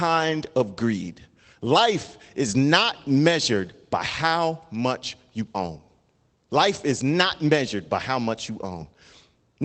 kind of greed. Life is not measured by how much you own. Life is not measured by how much you own.